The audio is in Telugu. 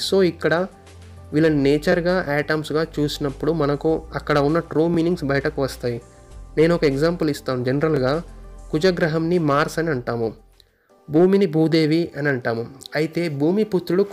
సో ఇక్కడ వీళ్ళని నేచర్గా యాటమ్స్గా చూసినప్పుడు మనకు అక్కడ ఉన్న ట్రూ మీనింగ్స్ బయటకు వస్తాయి నేను ఒక ఎగ్జాంపుల్ ఇస్తాను జనరల్గా కుజగ్రహంని మార్స్ అని అంటాము భూమిని భూదేవి అని అంటాము అయితే భూమి పుత్రుడు